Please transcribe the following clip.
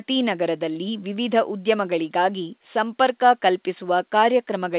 ಪ್ರತಿ ನಗರದಲ್ಲಿ ವಿವಿಧ ಉದ್ಯಮಗಳಿಗಾಗಿ ಸಂಪರ್ಕ ಕಲ್ಪಿಸುವ ಕಾರ್ಯಕ್ರಮಗಳಿವೆ.